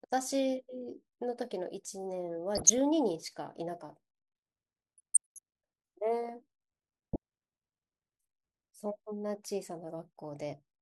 私の時の1年は12人しかいなかったね。そんな小さな学校で。